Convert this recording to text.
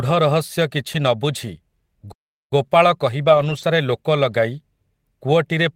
ଗୂଢ଼ ରହସ୍ୟ କିଛି ନ ବୁଝି ଗୋପାଳ କହିବା ଅନୁସାରେ ଲୋକ ଲଗାଇ କୂଅଟିରେ